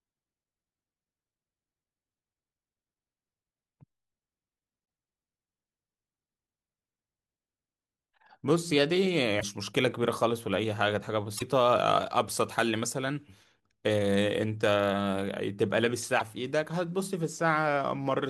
بص يا دي يعني مش مشكلة كبيرة خالص ولا أي حاجة دي حاجة بسيطة آه، أبسط حل مثلا آه، أنت تبقى لابس ساعة في إيدك هتبص في الساعة مرتين